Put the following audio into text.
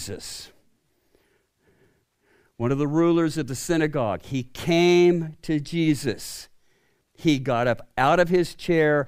Jesus. One of the rulers of the synagogue, he came to Jesus. He got up out of his chair,